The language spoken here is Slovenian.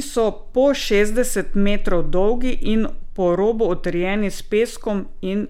so po šestdeset metrov dolgi in po robu utrjeni s peskom in